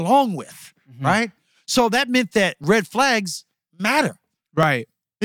along with, mm-hmm. right? So that meant that red flags matter, right?